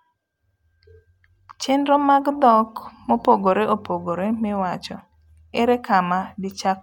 Gichenro mag dhok mopogre opogre miwacho, ere kama dichak